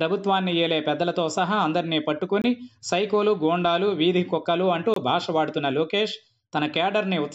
ప్రభుత్వాన్ని ఏలే పెద్దలతో సహా అందరినీ పట్టుకుని సైకోలు గోండాలు వీధి కుక్కలు అంటూ భాష వాడుతున్న లోకేష్ తన కేడర్ని